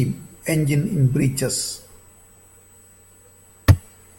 engine in breeches'.